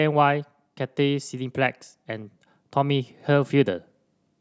N Y Cathay Cineplex and Tommy Hilfiger